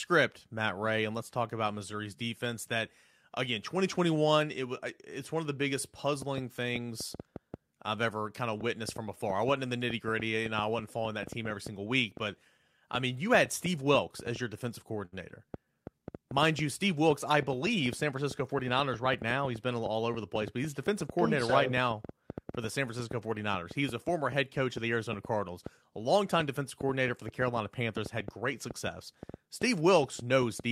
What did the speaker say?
script, Matt Ray, and let's talk about Missouri's defense. That again, 2021, it, it's one of the biggest puzzling things I've ever kind of witnessed from afar. I wasn't in the nitty gritty, and I wasn't following that team every single week, but I mean, you had Steve Wilks as your defensive coordinator. Mind you, Steve Wilks, I believe San Francisco 49ers right now, he's been all over the place, but he's defensive coordinator so. right now for the San Francisco 49ers. He is a former head coach of the Arizona Cardinals, a longtime defensive coordinator for the Carolina Panthers, had great success. Steve Wilks knows defense.